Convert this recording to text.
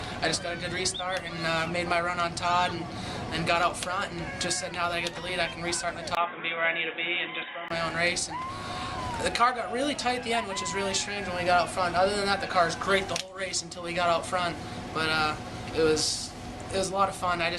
I just got a good restart and uh, made my run on Todd and, and got out front and just said, now that I get the lead, I can restart in the top and be where I need to be and just run my own race. And, the car got really tight at the end, which is really strange when we got out front. Other than that, the car was great the whole race until we got out front. But uh, it was it was a lot of fun. I just